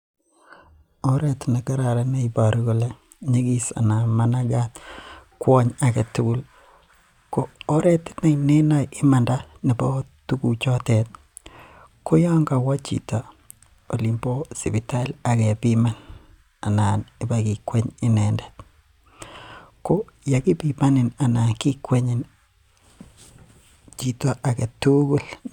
Oret neiboru kole nyigis anan managat kuony agetugul ko oret nenae imanda, nebo tuguchutet ko yoon ko waa chito olimbo sipitali akebiman. Anan ibakikweny inendet. Ko ya kibimanin anan kikwenyin ih chito agetugul